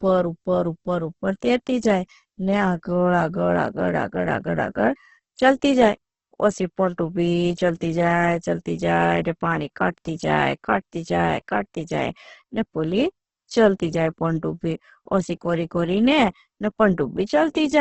उ अगड अगड अगड अगड चलती। जाए वसी पंडूबी चलती जाए चलती जाए ते पानी काटती जाए। काटती जाए काटती जाए ने पूली चलती जाए पंडूबी वसी। कोरी कोरी ने ने पंडूबी चलती